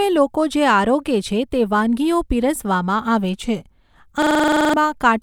લોકો જે આરોગે છે તે વાનગીઓ પીરસવામાં આવે છે. હૉલમાં